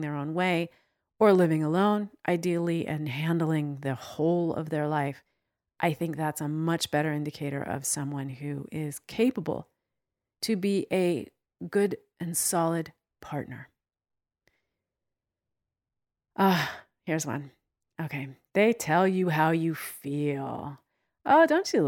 their own way, or living alone, ideally, and handling the whole of their life, I think that's a much better indicator of someone who is capable to be a good and solid partner. Ah, oh, here's one. Okay. They tell you how you feel. Oh, don't you